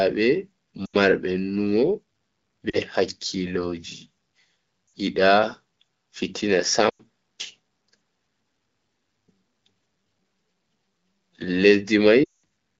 marbe numo be hakkilo je yida fitina Sam. lesdi mai